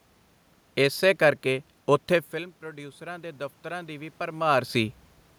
ਏਸੇ ਕਰਕੇ ਓਥੇ ਫਿਲਮ-ਪਰੋਡੀਊਸਰਾਂ ਦੇ ਦਫਤਰਾਂ ਦੀ ਵੀ ਭਰਮਾਰ ਸੀ.